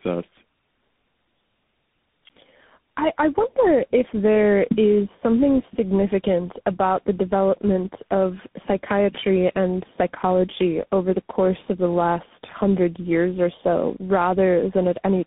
possess. I, I wonder if there is something significant about the development of psychiatry and psychology over the course of the last hundred years or so, rather than at any